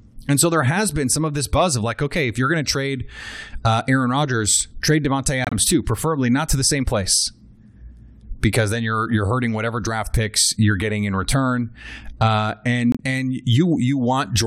And so there has been some of this buzz of like, okay, if you're going to trade uh, Aaron Rodgers, trade Davante Adams too, preferably not to the same place, because then you're you're hurting whatever draft picks you're getting in return, uh, and and you you want